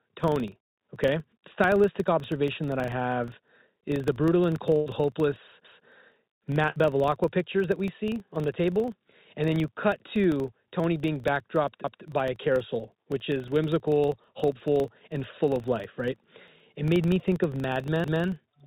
Tony. Okay. Stylistic observation that I have is the brutal and cold, hopeless Matt Bevilacqua pictures that we see on the table. And then you cut to Tony being backdropped by a carousel, which is whimsical, hopeful, and full of life, right? It made me think of Mad Men